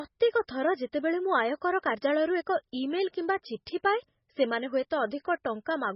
ପ୍ରତ୍ୟେକ ଥର ଯେତେବେଳେ ମୁଁ ଆୟକର କାର୍ଯ୍ୟାଳୟରୁ ଏକ ଇମେଲ କିମ୍ବା ଚିଠି ପାଏ, ସେମାନେ ହୁଏତ ଅଧିକ ଟଙ୍କା